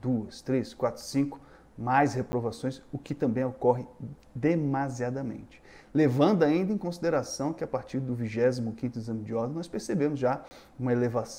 duas, três, quatro, cinco, mais reprovações, o que também ocorre demasiadamente levando ainda em consideração que a partir do 25º exame de ordem nós percebemos já uma elevação